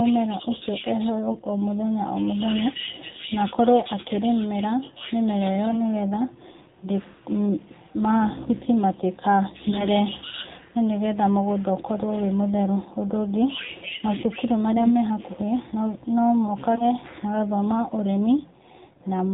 mũmera ũcio ũheo o mũthenya o mũthenya na akorwo akĩrĩmĩra mĩmera ĩyo nĩgetha mahuti matikamere na nĩgetha mũgũnda ũkorwo wĩ mũtheru, ũndũ ũngĩ macukuru marĩa mehakuhĩ no mokage gũthoma ũrĩmi na